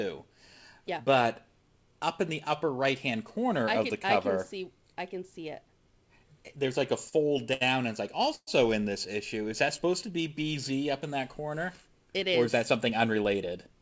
too. Yeah. But up in the upper right hand corner I of can, the cover, I can see I can see it. There's like a fold down, and it's like also in this issue. Is that supposed to be BZ up in that corner? It is. Or is that something unrelated?